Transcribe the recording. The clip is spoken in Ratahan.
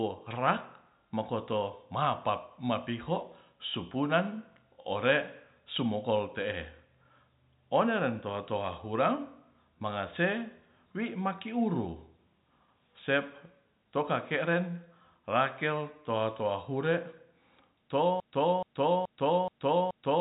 Su'rak makoto mapamapiho supunan ore'sumokol te'e onenen to'a-to'a hurang mangase wi'maki uru sep to'ka keren rakel toa-toa hure to